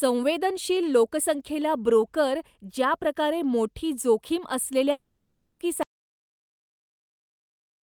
संवेदनशील लोकसंख्येला ब्रोकर ज्या प्रकारे मोठी जोखीम असलेल्या गुंतवणुकीसाठी